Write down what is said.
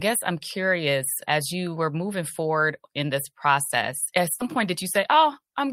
guess I'm curious as you were moving forward in this process, at some point, did you say, Oh, I'm